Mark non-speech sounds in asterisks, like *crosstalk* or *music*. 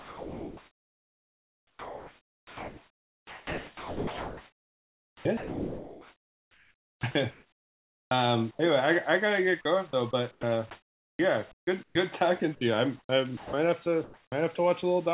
and then, uh, yeah, *laughs* simpler times. Yeah, then you have them. *laughs* um, anyway, I, I gotta get going though, but uh, yeah, good good talking to you. I'm, I'm I might have to might have to watch a little